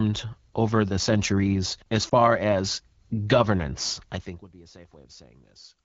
over the centuries as far as governance, I think would be a safe way of saying this.